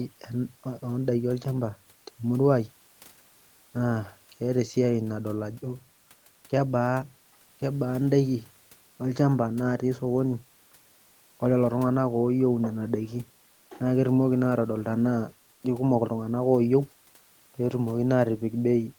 bei enh ondaiki olchamba temurua ai naa keeta esiai nadol ajo kebaa kebaa indaiki olchamba natii sokoni olelo tung'anak oyieu inena daiki naa ketumoki naa atodol tanaa kikumok iltung'anak oyieu petumoki naa atipik bei